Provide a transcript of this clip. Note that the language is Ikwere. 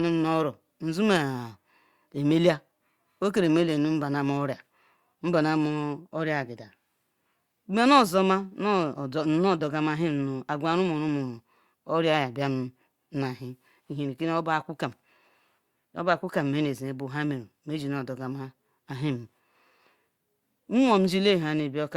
ann onne me lela nba oma agida mmu dogo mma atiwen nriral nahan rumun biala baka la